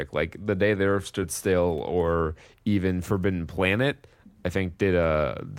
like The Day the Earth Stood Still or even Forbidden Planet, I think did a